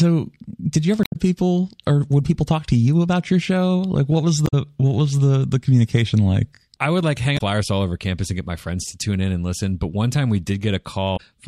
So, did you ever people, or would people talk to you about your show? Like, what was the what was the the communication like? I would like hang flyers all over campus and get my friends to tune in and listen. But one time we did get a call